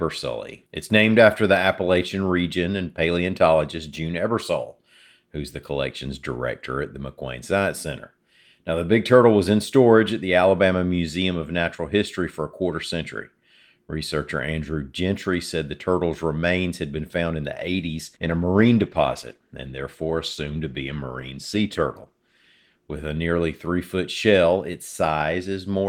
Ebersole. It's named after the Appalachian region and paleontologist Jun Ebersole, who's the collection's director at the McWane Science Center. Now, the big turtle was in storage at the Alabama Museum of Natural History for a quarter century. Researcher Andrew Gentry said the turtle's remains had been found in the 80s in a marine deposit and therefore assumed to be a marine sea turtle. With a nearly three foot shell, its size is more